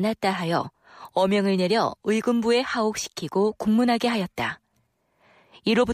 않았다 하여 어명을 내려 의금부에 하옥시키고 국문하게 하였다. 이로부터